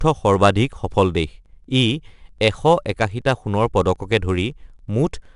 সৰ্বাধিক সফল দেশ; ই ১৮১টা সোণৰ পদককে ধৰি মুঠ